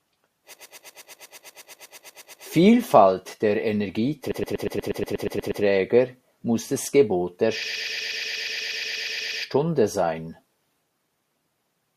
Vielfalt der Energieträger muss das Gebot der Stunde sein.